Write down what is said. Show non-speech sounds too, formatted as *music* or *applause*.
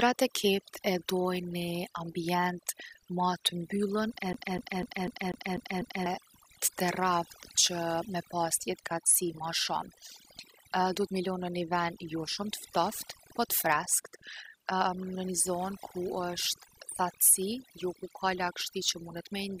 Hudrat e kept e dojn ni ambient ma t’mbyllun t’terravt qe me pas jetgatsi ma shumë. Duhet m’i lon në ni ven jo shumë t’ftoft po t’freskt *hesitation* në ni zonë ku osht thatsi jo ku ka lagshti që munet me i